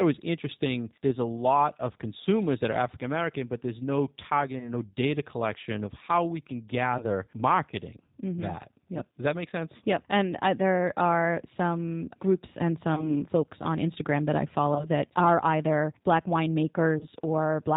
it was interesting. There's a lot of consumers that are African American, but there's no targeting, no data collection of how we can gather marketing. Mm-hmm. that Yep. Does that make sense? Yep. And I, there are some groups and some folks on Instagram that I follow that are either black winemakers or black